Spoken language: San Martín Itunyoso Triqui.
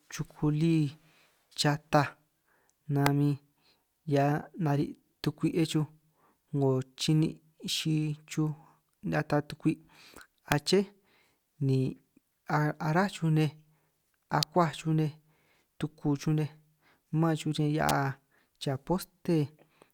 chuku lí chataj na min 'hiaj nari' tukwi'e chuj 'ngo chi'nin' xi chuj, ata tukwi' aché ni aráj xuj nej akuaj xuj nej tuku chuj nej man xuj riñan hia'a cha poste